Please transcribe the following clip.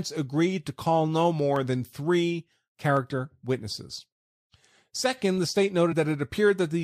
agreed to call no more than three character witnesses. Second, the state noted that it appeared that the